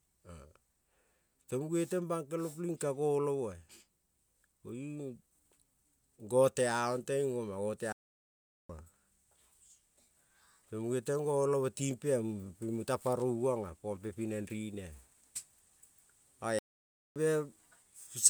tong muge teng bankel peleng-ing ka go olomo-a koiung go tea-ong teng oma gotea muge teng go olomo timpe-a ping mutapa rouvong-a pompe pi neng rine-a, oia piso